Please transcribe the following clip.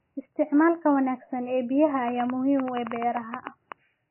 Isticmaalka wanaagsan ee biyaha ayaa muhiim u ah beeraha.